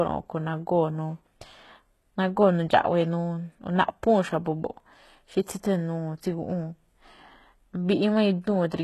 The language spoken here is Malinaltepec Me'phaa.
mbroꞌon a̱ꞌkhue̱n, nagóo̱, nagóo̱ nu̱ndxa̱ꞌwe̱e̱ o naꞌphúu̱n xa̱bo̱ mbo̱ꞌ, xí tsí tsíne̱ nuu̱n tsí guꞌwúu̱n. Mbiꞌi máꞌ idúu̱n